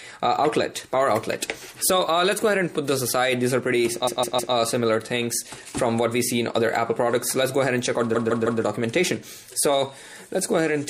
uh, outlet, power outlet. So uh, let's go ahead and put this aside. These are pretty uh, similar things from what we see in other Apple products. Let's go ahead and check out the documentation. So let's go ahead and